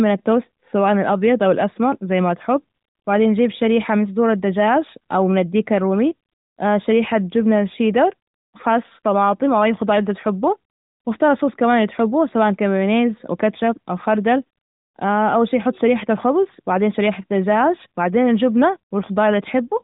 من التوست، سواء الأبيض أو الأسمر زي ما تحب، وبعدين جيب شريحة من صدور الدجاج أو من الديك الرومي شريحة من الجبنة الشيدر خاص طماطم أو أي خضار، وإختار الصوص كمان ال تحبه سواءا كمايونيز أوكاتشب أو خردل أول شي حط شريحة الخبز وبعدين شريحة الدجاج وبعدين الجبنة والخضار اللي تحبه،